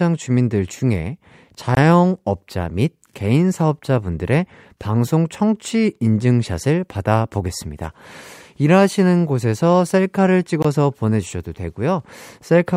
주민들 중에 자영업자 및 개인 사업자분들의 방송 청취 인증샷을 받아보겠습니다. 일하시는 곳에서 셀카를 찍어서 보내주셔도 되고요. 셀카가